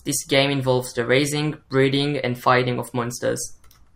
this game involves the raising, breeding, and fighting of monsters.